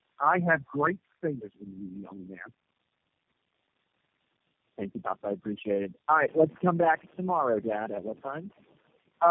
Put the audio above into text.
I have great faith in you, young man. Thank you, Pops. I appreciate it. All right, let's come back tomorrow, Dad. At what time?